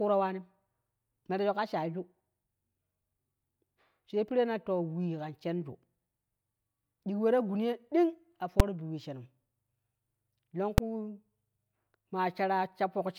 kuuro waanim meeroroka shaiju te piree na to wii kan shenju diji weeta gun ye ding a fooro bi wii shenum, longku maa shara sha fok